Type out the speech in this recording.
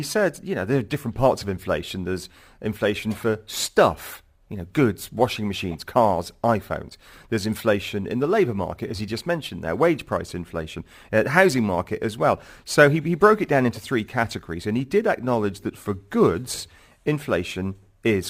said, you know, there are different parts of inflation. There's inflation for stuff, you know, goods, washing machines, cars, iPhones. There's inflation in the labour market, as he just mentioned there, wage price inflation, uh, the housing market as well. So he, he broke it down into three categories. And he did acknowledge that for goods, inflation is